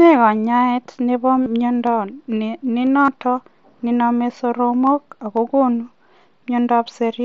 nee kanyaet nepoo miondoo nenotok nomee soromok agogonuu miondoop siryat